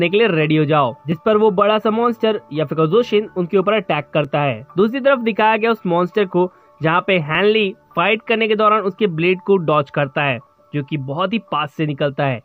के लिए रेडी हो जाओ जिस पर वो बड़ा सा मॉन्स्टर या फिर जोशिन उनके ऊपर अटैक करता है दूसरी तरफ दिखाया गया उस मॉन्स्टर को जहाँ पे हैनली फाइट करने के दौरान उसके ब्लेड को डॉच करता है जो कि बहुत ही पास से निकलता है